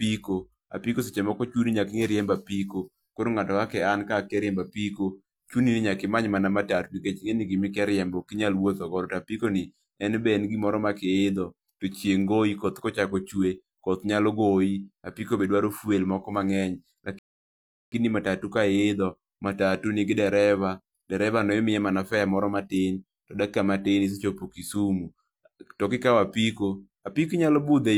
apiko, apiko seche moko chuno nyaka inge riembo apiko koro ngato akka an gka akia riembo apiko chuni nyaka imany amanya matatu nikech ing'e ni gi ma ikia riembo ok inyal wuotho godo to apiko ni en be en gi moro ma ki iidho to chieng goyi koth ka ochako chwe koth nya goyi. apiko be dwaro fuel moro mang'eny lakini matatu ki iidho en gi dereva, dereva no imiye mana fare moro matin to dakika matin isechopo Kisumu. To ki ikawo apiko apiko inyalo budho e